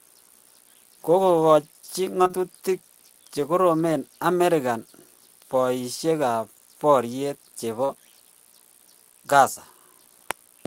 Kogogochi ngatutik che koroen amerika poishek ap poriet chepo CAR.